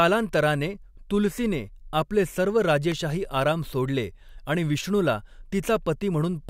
कालांतराने, तुलसीने आपले सर्व राजेशाही आराम सोडले आणि विष्णूला तिचा पती म्हणून